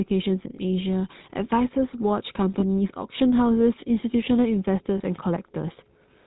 publications in Asia and advises watch companies auction houses institutional investors and collectors